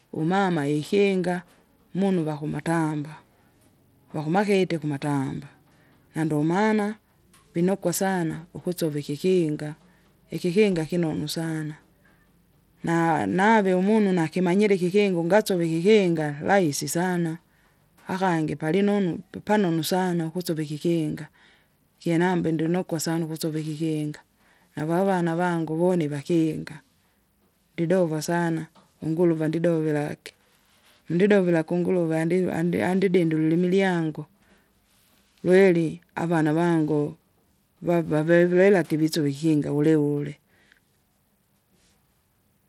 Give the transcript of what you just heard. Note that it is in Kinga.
umama ikinga, umunu vakumatamba, vakumakete kumatamba, nandomana vinokwa sana ukusova ikikinga, ikikinga kinonu sana. Na nave umunu nakimanyire ikikinga ungasove ikikinga rahisi sana, akangi palinonu pi- panunu sana ukusova ikikinga, kyinambe ndinokwa sana ukusova ikikinga. Navavana vangu voni vakinga, ndidova sana unguruva ndidoveraki, ndidovera kunguruva andivi- andi- andidi ndulumi lyangu, lweri avana vango, va- vavevelaki visuve ikikinga ulewule.